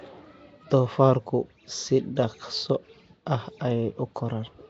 Doofaarku si dhakhso ah ayey u koraan.